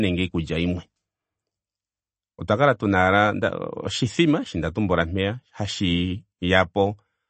nenge iikulya yimwe. Otwa kala tuna ashike oshithima shi nda tumbula mpeya. hashi yapo